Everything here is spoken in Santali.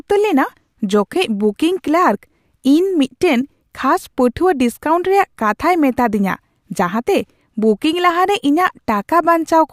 ᱩᱛᱟᱹᱨ ᱞᱮᱱᱟ ᱡᱚᱠᱷᱮᱡ ᱵᱩᱠᱤᱝ ᱠᱞᱟᱨᱠ ᱤᱧ ᱢᱤᱫᱴᱟᱝ ᱠᱷᱟᱥ ᱯᱟᱹᱴᱷᱩᱣᱟᱹ ᱰᱤᱥᱠᱟᱣᱩᱱᱴ ᱨᱮᱭᱟᱜ ᱠᱟᱛᱷᱟᱭ ᱢᱮᱛᱟᱫᱤᱧᱟᱹ ᱡᱟᱦᱟᱛᱮ ᱵᱩᱠᱤᱝ ᱞᱟᱦᱟᱨᱮ ᱤᱧᱟᱹᱜ ᱴᱟᱠᱟ ᱵᱟᱧᱪᱟᱣ